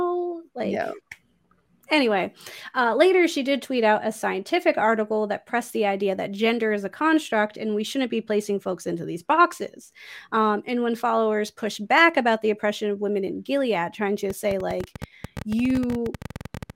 know, like. Yeah. Anyway, uh, later she did tweet out a scientific article that pressed the idea that gender is a construct and we shouldn't be placing folks into these boxes. Um, and when followers pushed back about the oppression of women in Gilead, trying to say, like, you